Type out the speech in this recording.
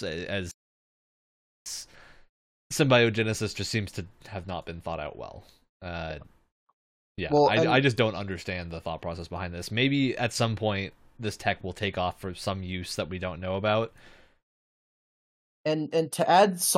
as Symbiogenesis just seems to have not been thought out well. Uh, yeah, Well, I, I just don't understand the thought process behind this. Maybe at some point this tech will take off for some use that we don't know about, and and to add